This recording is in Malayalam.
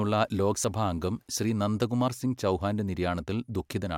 ലോക സഭാംഗം ശ്രീ നന്ദകുമാർ സിംഗ് ചൗഹാന്റെ നിര്യാണത്തിൽ ദുഖിതനാണ്.